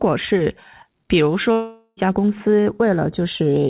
果是，比如说家公司为了就是。